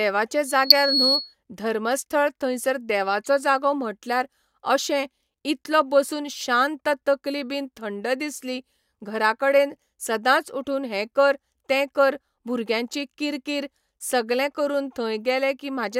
देवाचे जाग्यार न्हू धर्मस्थळ थंयसर देवाचो जागो म्हटल्यार अशें इतलो बसून शांत तकली बीन थंड दिसली घरा कडेन सदांच उठून हें कर तें कर भुरग्यांची किरकीर सगलें करून थंय गेले की म्हाजें